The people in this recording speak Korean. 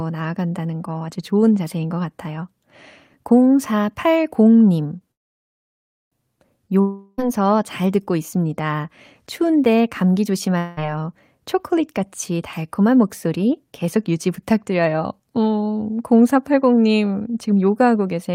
나아간다는 거 아주 좋은 자세인 것 같아요. 0480님. 요가하면서 잘 듣고 있습니다. 추운데 감기 조심하세요. 초콜릿 같이 달콤한 목소리 계속 유지 부탁드려요. 음, 어, 0480님, 지금 요가하고 계세요.